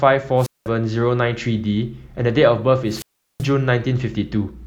five four seven zero nine three D and date of birth June nineteen fifty two